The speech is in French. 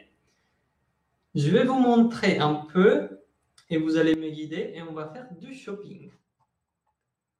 Je vais vous montrer un peu et vous allez me guider et on va faire du shopping.